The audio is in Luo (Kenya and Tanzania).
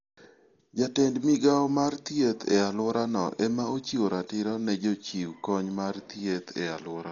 Jatend migao mar thieth e alworano ema chiwo ratiro ne jochiw kony mar thieth e alworano.